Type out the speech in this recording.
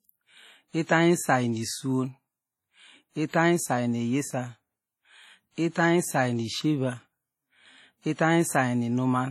itany isani nu iswon itany isay nu iyisa itany isay nu ishieva itany isay nu inuman